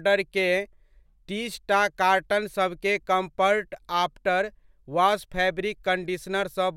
ऑर्डरके तीसटा कार्टनसभकेँ कम्फर्ट आफ्टर वॉश फैब्रिक कन्डीशनरसँ